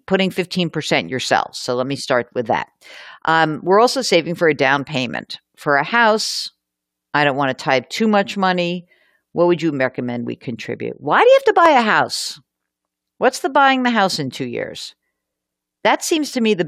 putting 15% yourselves. So let me start with that. Um, we're also saving for a down payment for a house. I don't want to tie too much money. What would you recommend we contribute? Why do you have to buy a house? What's the buying the house in two years? That seems to me the